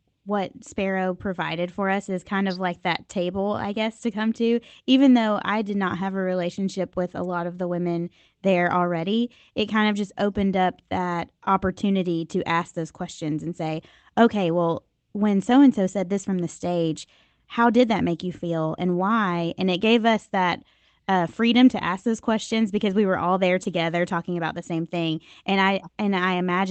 what Sparrow provided for us is kind of like that table, I guess, to come to. Even though I did not have a relationship with a lot of the women there already, it kind of just opened up that opportunity to ask those questions and say, okay, well, when so and so said this from the stage, how did that make you feel and why? And it gave us that. Uh, freedom to ask those questions because we were all there together talking about the same thing and i and i imagine